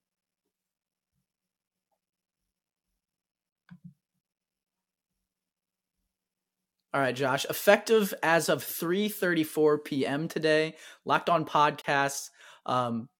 All right, Josh. Effective as of 3:34 p.m. today, Locked On Podcasts um,